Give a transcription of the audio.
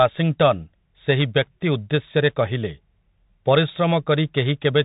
Washington ସେହି ବ୍ୟକ୍ତି ଉଦ୍ଦେଶ୍ୟରେ କହିଲେ, ପରିଶ୍ରମ କରି କେହି କେବେ